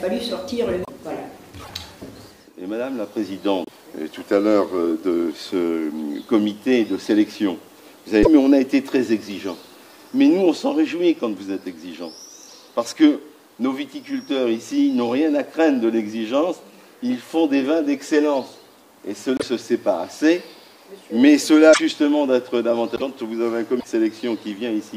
fallu sortir le Voilà. Madame la Présidente, euh, tout à l'heure euh, de ce comité de sélection. Vous avez mais on a été très exigeant. Mais nous, on s'en réjouit quand vous êtes exigeant. Parce que nos viticulteurs ici n'ont rien à craindre de l'exigence. Ils font des vins d'excellence. Et cela se sait pas assez. Mais cela justement d'être davantage quand vous avez un comité sélection qui vient ici